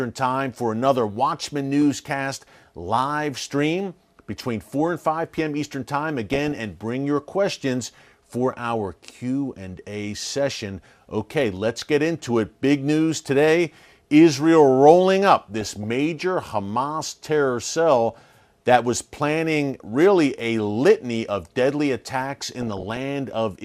Time for another Watchman Newscast live stream between 4 and 5 p.m. Eastern Time again and bring your questions for our Q&A session. Okay, let's get into it. Big news today, Israel rolling up this major Hamas terror cell that was planning really a litany of deadly attacks in the land of